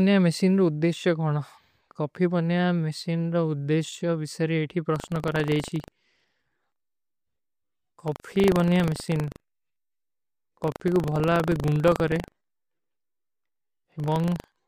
ବନିଯା ମେଶୀନ ଉଦ୍ଦେଶ୍ଯ ଖଣା। କୌଫୀ ବନିଯା ମେଶୀନ ଉଦ୍ଦେଶ୍ଯ ଵିସରୀ ଏଠୀ ପ୍ରାସ୍ଣ କରା ଜାଈଚୀ। କୌଫୀ ବନିଯା ମେଶୀନ, କୌଫୀ କୋ ଭଲା ଅବେ ଗୁଣ୍ଡା କରେ। ଇବଂଗ